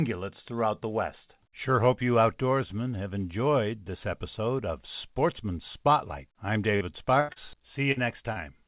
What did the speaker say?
ungulates throughout the West. Sure hope you outdoorsmen have enjoyed this episode of Sportsman Spotlight. I'm David Sparks. See you next time.